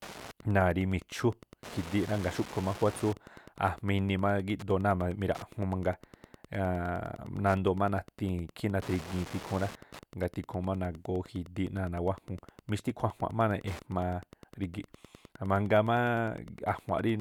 Náa̱ rí michú gidííꞌ rá, ngaa̱ xúꞌkhu̱ má khúwá tsú ajma̱ inii má giꞌdoo náa̱ miraꞌjúún mangaa, nandoo má natii̱n ikhí natrigii̱n tikhuu̱n rá, ngaa̱ tikhuun má nagóo̱ jidííꞌ náa̱ nawájun. Mixtikhu a̱ju̱a̱nꞌ má ejmaa rígíꞌ. Mangaa mááꞌ a̱jua̱nꞌ rí